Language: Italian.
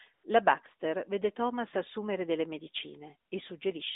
La Baxter vede Thomas assumere delle medicine e suggerisce